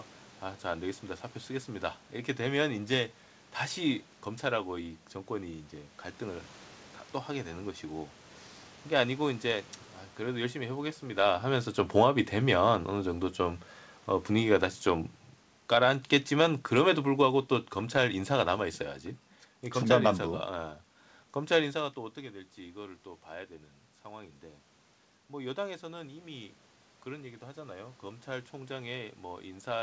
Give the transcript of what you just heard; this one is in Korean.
아저 안 되겠습니다 사표 쓰겠습니다 이렇게 되면 이제 다시 검찰하고 이 정권이 이제 갈등을 또 하게 되는 것이고 그게 아니고 이제 아, 그래도 열심히 해보겠습니다 하면서 좀 봉합이 되면 어느 정도 좀 어, 분위기가 다시 좀깔라앉겠지만 그럼에도 불구하고 또 검찰 인사가 남아 있어야지. 검찰 인사가 반 예. 검찰 인사가 또 어떻게 될지 이거를 또 봐야 되는 상황인데 뭐 여당에서는 이미 그런 얘기도 하잖아요. 검찰총장의 뭐 인사의